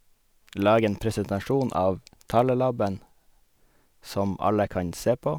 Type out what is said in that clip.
lage en presentasjon av tale-laben som alle kan se på.